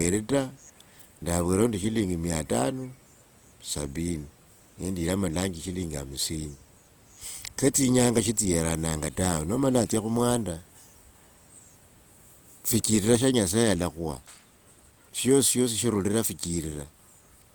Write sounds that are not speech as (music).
ta, ndavwereo nende shilingi mia tano sabini, ne ndiramo lunch shilingi hamsini. Kha tsi nyanga shitsiyerananga tawe. Nomala watsia khu mwanda sichirira sha nyasaye alakhwa. (noise) shosi shosi shirula fichirira.